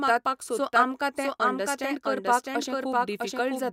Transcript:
मागपाक सोदतात सो आमकां ते अंडस्टेंड करपाक अशें खूब